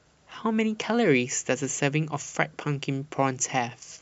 How Many Calories Does A Serving of Fried Pumpkin Prawns Have